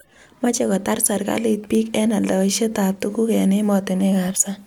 Mache kotaret serikalit piik eng aldaishet ab tuguk eng' ematinwek ab sang'